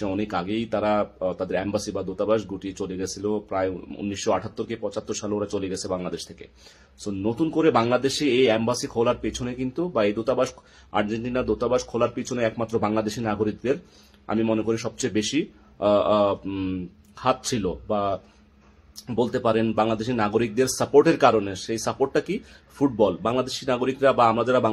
অনেক আগেই তারা তাদের অ্যাম্বাসি বা দূতাবাস গুটিয়ে চলে গেছিল প্রায় উনিশশো আঠাত্তরকে পঁচাত্তর সালে ওরা চলে গেছে বাংলাদেশ থেকে সো নতুন করে বাংলাদেশে এই অ্যাম্বাসি খোলার পেছনে কিন্তু বা এই দূতাবাস আর্জেন্টিনা দূতাবাস খোলার পিছনে একমাত্র বাংলাদেশি নাগরিকদের আমি মনে করি সবচেয়ে বেশি হাত ছিল বা বলতে পারেন বাংলাদেশের নাগরিকদের সাপোর্টের কারণে সেই সাপোর্টটা কি ফুটবল বাংলাদেশি নাগরিকরা বা আমরা যারা